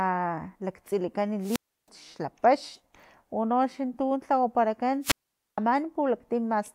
laktsilikan xlapaxn unoxan tu lhawaparakan man pulaktim